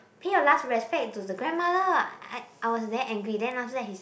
pay your last respect to the grandma lah I I was damn angry then after that he said